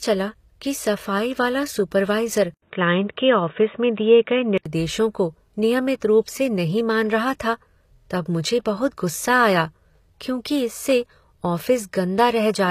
चला कि सफाई वाला सुपरवाइज़र क्लाइंट के ऑफिस में दिये गए निर्देशों को नियमित रूप से नहीं मान रहा था तब मुझे बहुत गुस्सा आया क्योंकि इससे ऑफिस गंदा रह जा